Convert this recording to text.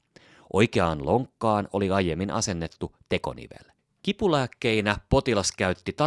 Oikeaan lonkkaan oli aiemmin asennettu tekonivel. Kipulääkkeinä potilas käytti